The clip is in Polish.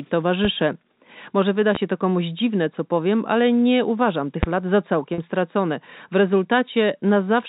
towarzysze. Może wyda się to komuś dziwne, co powiem, ale nie uważam tych lat za całkiem stracone. W rezultacie na zawsze